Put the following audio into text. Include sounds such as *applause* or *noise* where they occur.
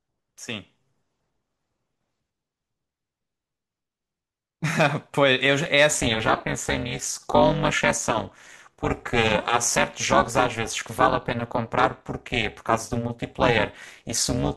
Sim. *laughs* Pois, eu, é assim, eu já pensei nisso com uma exceção, porque há certos jogos às vezes que vale a pena comprar, porquê? Por causa do multiplayer. E se o